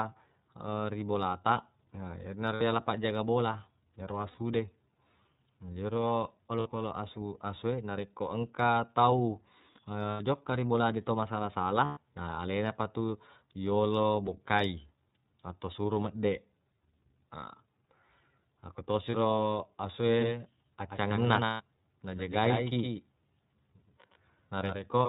ri bola ta yenaro yala pajjaga bola yero asu de yero olokoloq asu- asu e narekko engka tau jokka ri bola de tau masala-sala na alena patu yolo bokkai atau suro meddeq akko tosi ro asu e accangenna najagai kiq narekko